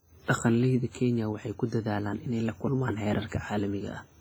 Dhaqanleyda Kenya waxay ku dadaalayaan inay la kulmaan heerarka caalamiga ah.